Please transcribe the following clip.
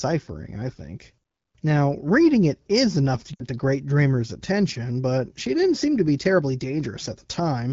deciphering, I think. Now, reading it is enough to get the Great Dreamer's attention, but she didn't seem to be terribly dangerous at the time,